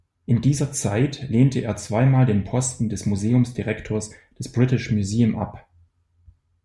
In dieser Zeit lehnte er zweimal den Posten des Museumsdirektors des British Museum ab.